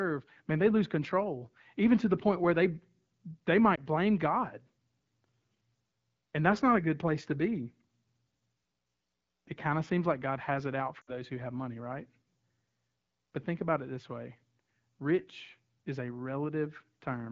man, they lose control, even to the point where they they might blame God. And that's not a good place to be. It kind of seems like God has it out for those who have money, right? But think about it this way rich is a relative term.